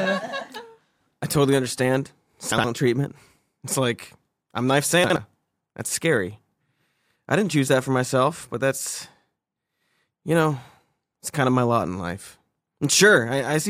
you. totally understand silent treatment. It's like I'm knife Santa. That's scary. I didn't choose that for myself, but that's, you know, it's kind of my lot in life. And sure, I, I see